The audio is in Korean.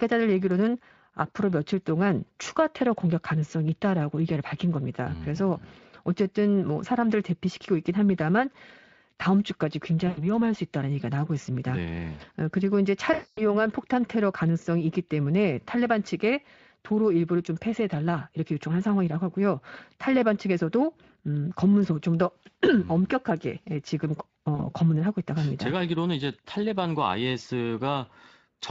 관계자들 얘기로는 앞으로 며칠 동안 추가 테러 공격 가능성이 있다라고 의견을 밝힌 겁니다. 음. 그래서 어쨌든 뭐 사람들 대피시키고 있긴 합니다만 다음 주까지 굉장히 위험할 수 있다는 얘기가 나오고 있습니다. 네. 어, 그리고 이제 차량을 폭탄 테러 가능성이 있기 때문에 탈레반 측에 도로 일부를 좀 폐쇄해달라 이렇게 요청한 상황이라고 하고요. 탈레반 측에서도 음, 검문소 좀더 음. 엄격하게 예, 지금 어, 검문을 하고 있다고 합니다. 제가 알기로는 이제 탈레반과 IS가